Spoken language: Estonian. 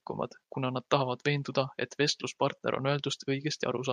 kuna nad tahavad veenduda, et vestluspartner on öeldust õigesti aru